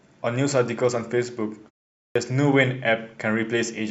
on news articles on Facebook there's no way app can replace